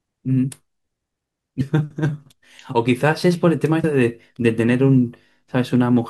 Mm, sé. O quizás es por el tema este de, de tener un, ¿sabes? una